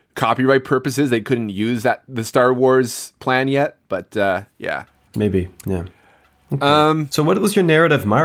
copyright purposes they couldn't use that the Star Wars plan yet. But uh, yeah, maybe yeah. Okay. Um, so what was your narrative mark,